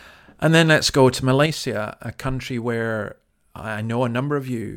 And then let's go to Malaysia, a country where I know a number of you